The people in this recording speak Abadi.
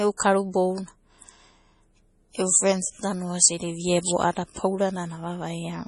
e'u karubou na e'u frensda osidi viebo a'ada uranana avavaia